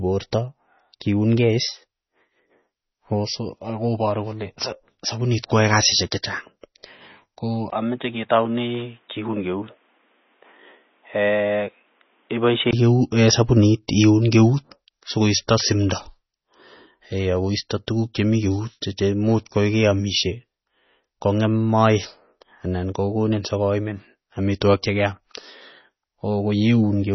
porto, kiunkei is, ko so, ako paru kole sa- sapunit kwae kasishek chechang, ko ameche ketaune kiun keut, ipaishe keu sapunit iuun keut sokoisto simndo, akoisto tukuk chemii keut che che muuch koi keamishe kong'em moet, anan kokonin sokoimin amitwogik chekeam, ko koyeun